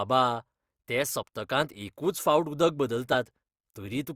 बाबा, ते सप्तकांत एकूच फावट उदक बदलतात, तरी तुका